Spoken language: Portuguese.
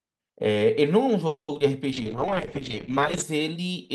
É, ele não é um jogo de RPG, não é um RPG, mas ele,